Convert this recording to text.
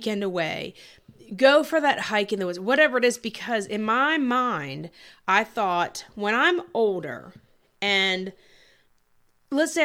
weekend away, go for that hike in the woods, whatever it is, because in my mind, I thought when I'm older and let's say